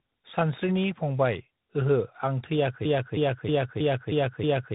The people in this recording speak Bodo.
सानस्त्रिनि फंबाय ओहो आं थैयाखै